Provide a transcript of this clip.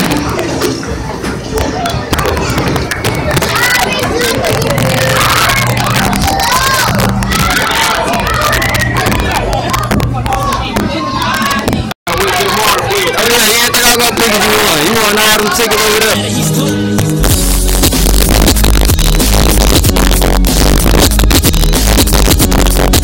Oh yeah, you ain't think I was gonna pick as you won. You won all them tickets over there.